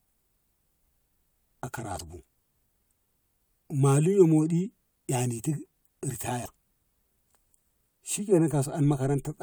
karatu bu malu moɗi a eh ni ti ritaya shikenan kaso an makaranta